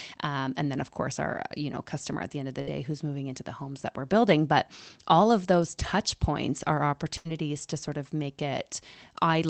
Um, and then, of course, our, you know, customer at the end of the day who's moving into the homes that we're building. But all of those touch points are opportunities to sort of make it, I